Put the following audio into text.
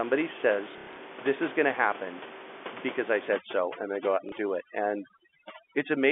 somebody says, This is going to happen because I said so, and they go out and do it. And it's